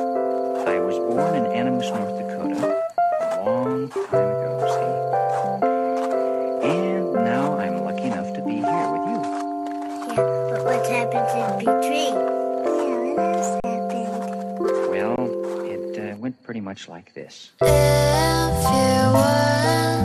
I was born in Animus, North Dakota, a long time ago, see? And now I'm lucky enough to be here with you. Yeah, but what's happened to Big Tree? Yeah, what else happened? Well, it uh, went pretty much like this. If you want